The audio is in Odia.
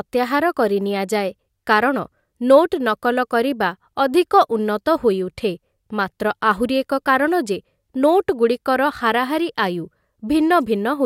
ପ୍ରତ୍ୟାହାର କରିନିଆଯାଏ, କାରଣ ନୋଟ୍‌ ନକଲ କରିବା ଅଧିକ ଉନ୍ନତ ହୋଇଉଠେ, ମାତ୍ର ଆହୁରି ଏକ କାରଣ ଯେ ନୋଟ୍‌ଗୁଡ଼ିକର ହାରାହାରି ଆୟୁ ଭିନ୍ନ ଭିନ୍ନ